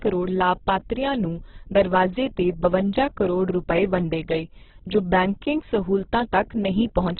ਕਰੋੜ ਲਾਭਪਾਤਰੀਆਂ ਨੂੰ ਦਰਵਾਜ਼ੇ ਤੇ ਬਵੰਜਾ ਕਰੋੜ ਰੁਪਏ, ਵੰਡੇ ਗਏ ਜੋ ਬੈਂਕਿੰਗ ਸਹੂਲਤਾਂ ਤੱਕ ਨਹੀਂ ਪਹੁੰਚ